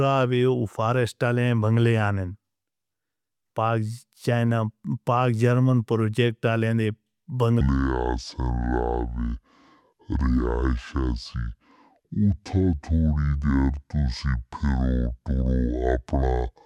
راویو فاریسٹ آلیں بنگلے آندھیں۔ پاک جرمن پروجیکٹ آلیں دے بنگلے آسن راوی رہائشہ سی۔ اتھا تھوڑی دیر تسی پھرو ٹرو اپنا